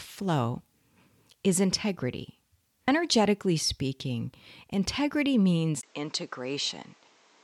flow, is integrity. Energetically speaking, integrity means integration.